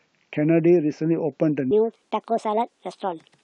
Kennedy recently opened a new Taco Salad restaurant